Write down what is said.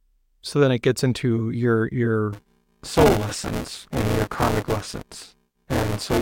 So then it gets into your your soul lessons and your karmic lessons. And so